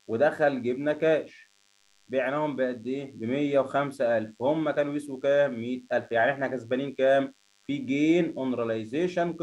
ودخل جبنا كاش بعناهم بقد ايه ب 105000 هم كانوا يسووا كام 100000 يعني احنا كسبانين كام في جين اون ريلايزيشن